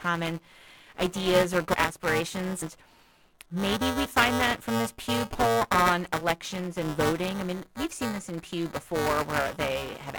common ideas or goals aspirations. Maybe we find that from this Pew poll on elections and voting. I mean, we've seen this in Pew before where they have